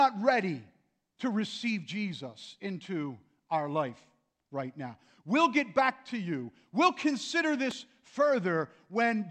not ready to receive Jesus into our life right now. We'll get back to you. We'll consider this further when